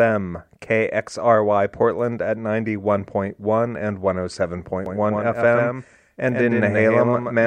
FM, KXRY Portland at 91.1 and 107.1 FM, and in Nehalem,